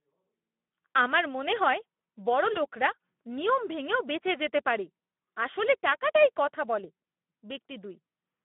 আমার মনে হয় বড়লোকরা নিয়ম ভেঙেও বেঁচে যেতে পারে। আসলে টাকাই কথা বলে! ব্যক্তি দুই